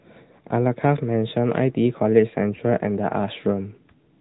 Alkaff Mansion I T College Central and The Ashram